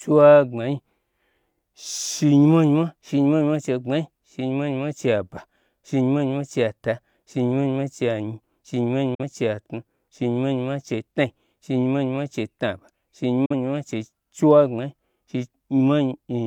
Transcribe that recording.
chi wa gbma nyi. Shi nyi mwanyi mwa, shi nyi mwa nyimwa n chi gbmanyi, shi nyi mwa nyi mwan chei aba, shi nyimwa nyimwa chei ata, shi nyi mwa nyi mwan chei aba, shi nyimwa nyimwa chei ata, shi nyi mwa nyi mwa chei anyi, shi nyi mwa nyi mwa chei atnu, shi nyi mwa nyimwa chei tnai shi nyi mwa nyi mwa chei tnaba, shi nyi mwa shi nyi mwa nyi mwa n chei shi wagbamnyi